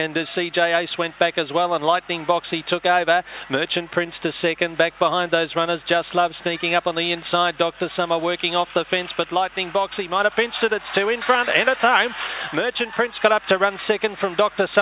and CJ Ace went back as well and Lightning Boxy took over. Merchant Prince to second back behind those runners. Just Love sneaking up on the inside. Dr. Summer working off the fence but Lightning Boxy might have pinched it. It's two in front and it's home. Merchant Prince got up to run second from Dr. Summer